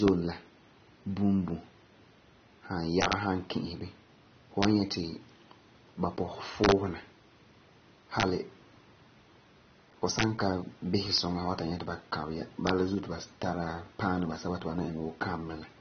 zom la bum bum san yagɛ san ki'isɛ bini fu wan nyɛ ti ba pɔsɛ fuusena hali fu san ka bisɛ suŋa fu wan ta nyɛ ti ba kabeya. Bala zuo ti ba tara paanu basɛba ti ba mi ana wuuu kabe mɛ la.